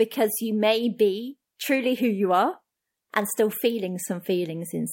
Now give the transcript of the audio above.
because you may be truly who you are and still feeling some feelings